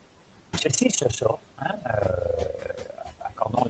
ce, ça. Ceci, hein, euh, accordons les verbes